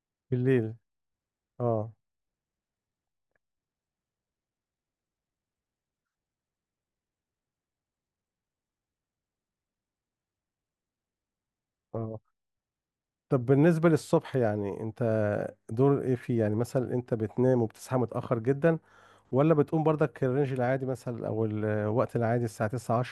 بالليل اه اه طب بالنسبة للصبح يعني انت دور ايه فيه يعني مثلا انت بتنام وبتصحى متأخر جدا ولا بتقوم برضك الرينج العادي مثلا او الوقت العادي الساعة 9 10